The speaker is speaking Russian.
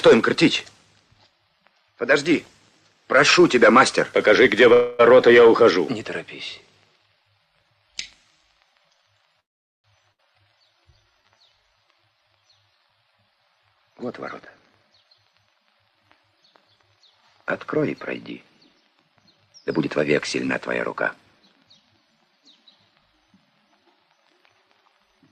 Мкртич. Подожди. Прошу тебя, мастер. Покажи, где ворота, я ухожу. Не торопись. Вот ворота. Открой и пройди да будет вовек сильна твоя рука.